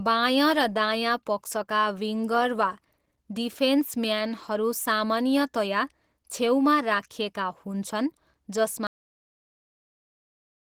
बायाँ र दायाँ पक्षका विङ्गर वा डिफेन्सम्यानहरू सामान्यतया छेउमा राखिएका हुन्छन् जसमा